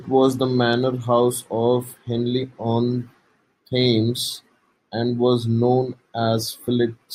was the manor house of Henley-on-Thames and was known as "Fillets